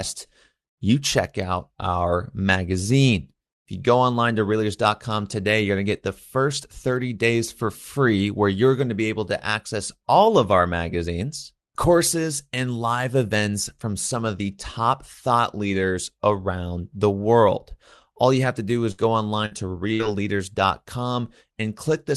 you check out our magazine? If you go online to realleaders.com today, you're going to get the first 30 days for free, where you're going to be able to access all of our magazines courses and live events from some of the top thought leaders around the world. All you have to do is go online to realleaders.com and click the